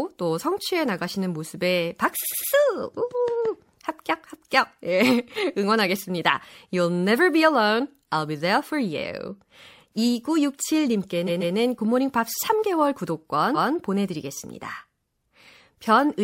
또 성취해 나가시는 모습에 박수! 우후! 합격, 합격! 예, 응원하겠습니다. You'll never be alone. I'll be there for you. 2967님께는 굿모닝 팝 3개월 구독권 보내드리겠습니다.